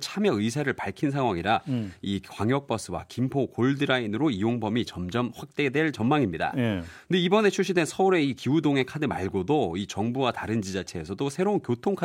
자신 참여 의사를 밝힌 상황이라 음. 이 광역버스와 김포 골드라인으로 이용범위 점점 확대될 전망입니다. 그런데 예. 이번에 출시된 서울의 이 기우동의 카드 말고도 이 정부와 다른 지자체에서도 새로운 교통카드가